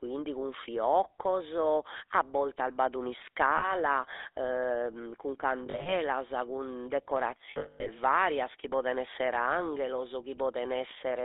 quindi cun fioccos, a bortas b'at un'iscala e cun candelas, cun decoraziones varias chi poden esser anghelos, chi poten esser